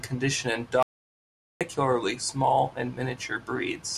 condition in dogs, particularly small and miniature breeds.